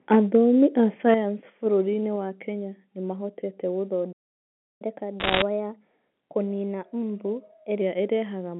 Athomi a sayansi bũrũri-inĩ wa Kenya nĩ mahotete gũthondeka ndawa ya kũniina mbu ĩrĩa ĩrehaga